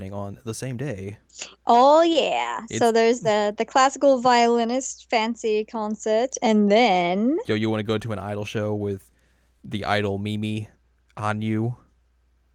on the same day. Oh yeah! It's... So there's the the classical violinist fancy concert, and then yo, you want to go to an idol show with the idol Mimi Hanyu?